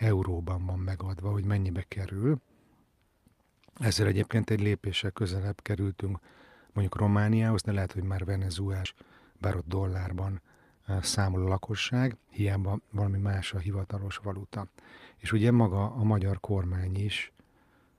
euróban van megadva, hogy mennyibe kerül. Ezzel egyébként egy lépéssel közelebb kerültünk mondjuk Romániához, de lehet, hogy már Venezuelához bár ott dollárban a lakosság, hiába valami más a hivatalos valuta. És ugye maga a magyar kormány is